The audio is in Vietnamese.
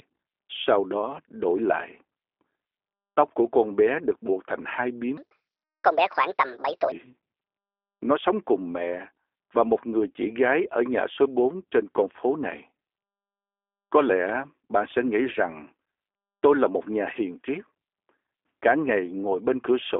sau đó đổi lại. Tóc của con bé được buộc thành hai biếm. Con bé khoảng tầm bảy tuổi. Nó sống cùng mẹ và một người chị gái ở nhà số 4 trên con phố này. Có lẽ bạn sẽ nghĩ rằng tôi là một nhà hiền triết. Cả ngày ngồi bên cửa sổ